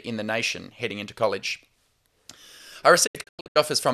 in the nation heading into college. I received college offers from